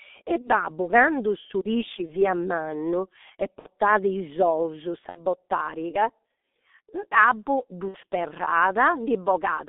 E babbu candu su pisci mannu e portat is ous, sa botariga, babbu ddu sperrat, ndi bogat